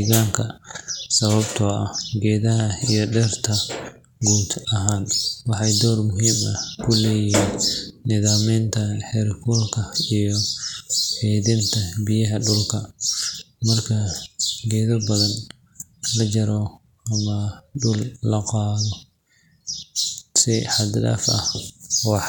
deegaanka sababtoo ah geedaha iyo dhirta guud ahaan waxay door muhiim ah ku leeyihiin nidaaminta heerkulka iyo kaydinta biyaha dhulka. Marka geedo badan la jaro ama dhul la daaqo si xad dhaaf ah, waxaa